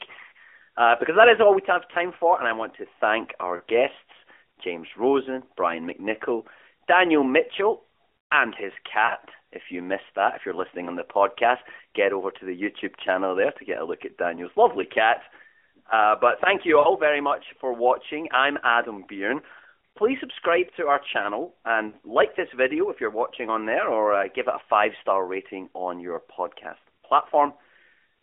uh, because that is all we have time for. And I want to thank our guests James Rosen, Brian McNicoll, Daniel Mitchell, and his cat. If you missed that, if you're listening on the podcast, get over to the YouTube channel there to get a look at Daniel's lovely cat. Uh, but thank you all very much for watching. I'm Adam Bearne please subscribe to our channel and like this video if you're watching on there or uh, give it a five star rating on your podcast platform.